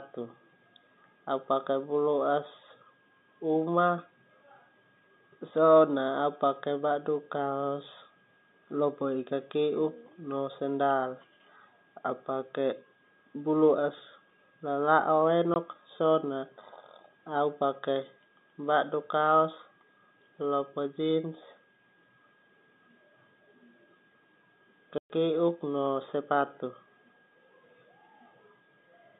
Au pake bualoas uma so na au pake badu kaos, lopo ei kake'uk no sendal. Au pake bualoas lala'ok enok so na au pake badu kaos, lopo jeans kake'uk no sepatu.